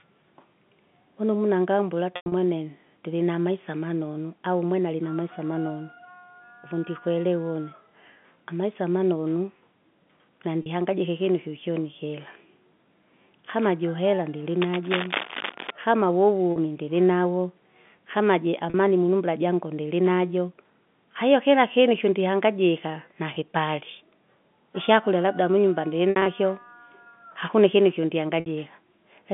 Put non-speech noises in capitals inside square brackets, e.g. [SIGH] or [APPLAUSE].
Une umunu angambula ati umwene ndilinamaisa amanon au umwene alinamaisa manonu, [NOISE] uvundikwelewa une, amaisa amanonu, nandihangajika ikinu kyokyoni kira. Kamajuhera ndirinajo, [NOISE] kama wuwumi ndilinawo, kama ji amani munumbula jangu ndilinajo, kwahiyo kira kinu ikyu ndihangaika, nakipali, [NOISE] ikyakurya labda munyumba ndilinakyo, [NOISE] hakuana ikinu kyo ndihangajika,